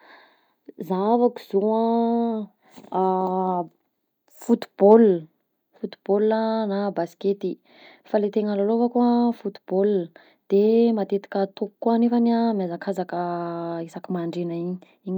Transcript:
zahavako zao a football, football a na baskety fa le tegna lalaovako a football de matetiky ataoko koa nefany a miazakazaka isaky mandraigna iny, igny